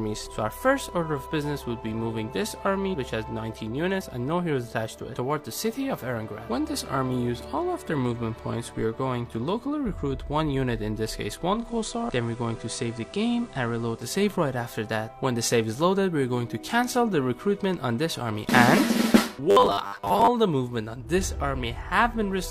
armies. So our first order of business would be moving this army which has 19 units and no heroes attached to it toward the city of Erengrad. When this army use all of their movement points we are going to locally recruit one unit in this case one Kossar then we're going to save the game and reload the save right after that that when the save is loaded, we're going to cancel the recruitment on this army and voila! All the movement on this army have been